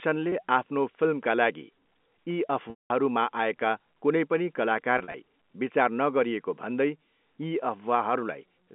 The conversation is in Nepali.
गणेशनले आफ्नो फिल्मका लागि यी अफवाहमा आएका कुनै पनि कलाकारलाई विचार नगरिएको भन्दै यी अफवाहहरूलाई